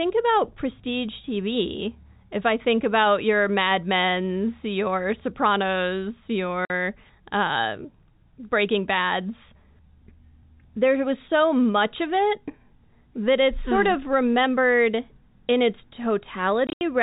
think about prestige TV, if I think about your Mad Men's, your Sopranos, your uh, Breaking Bad's, there was so much of it that it's hmm. sort mm. of remembered in its totality